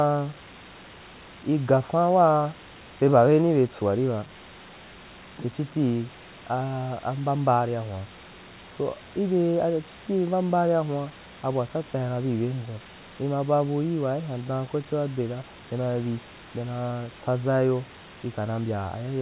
dan i ga fan waa be be tsua ri ba i chitii a amban ma ria hun, toh ibe chitiri mba-mba ria hun toh ibe chitiri mba-mba ria ham abua tsa tsaì na bi bendʒun ina haba yii waaihyan dan cat ural day ra be nai bi be naw tsaʒai yo i ka na mbya